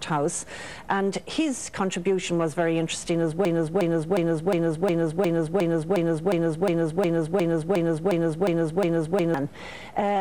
House. And his contribution was very interesting as well, man. Uh,